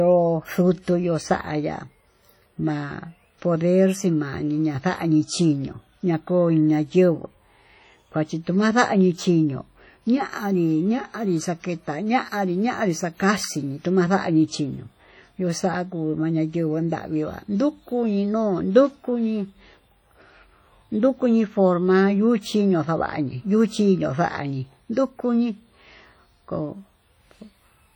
manyo'ó kutuyuu xa'a ya'á ma'a poder xii mani ma'a ninaxani chinió ña'a ko'o ña'a yenguó, kochituu mandañii chii ño'ó ña'adi ña'adi aketá na'adi ña'adi xakaxí tumandañi chí yo'o xa'a kuu mayan ndeguu yandiá ndukuni no'o ndukuní ndukuñí forma'a yuchí ño'o vañii nduchí ño'a vañii ndukuñi ko'o